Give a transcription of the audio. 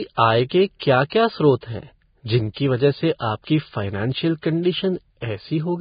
आय के क्या क्या स्रोत हैं जिनकी वजह से आपकी फ़ाइनेंशियल कंडीशन ऐसी हो